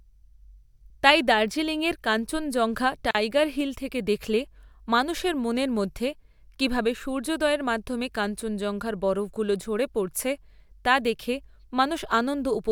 তাই দার্জিলিংয়ের Kanchenjunga Tiger Hill থেকে দেখলে মানুষের মনের মধ্যে কিভাবে সূর্যোদয়ের মাধ্যমে কাঞ্চনজঙ্ঘার বরফগুলো ঝরে পড়ছে তা দেখে মানুষ আনন্দ